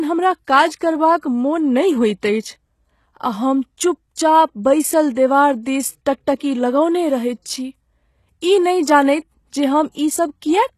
हमरा काज करबाक मन नहि होइत अछि आ हम चुपचाप बैसल देवार दिस टकटकी लगौने रहैत छी, ई नहि जनैत जे हम ईसभ किएक